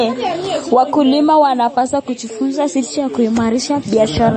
Wakulima wanapaswa kujifunza jinsi ya kuimarisha biashara zao.